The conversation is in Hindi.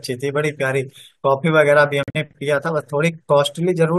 अच्छी थी बड़ी प्यारी कॉफी वगैरह भी हमने पिया था बस थोड़ी कॉस्टली जरूर